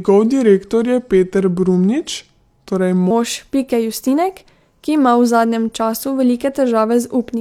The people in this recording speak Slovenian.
Njegov direktor je Peter Brumnić, torej mož Pike Justinek, ki ima v zadnjem času velike težave z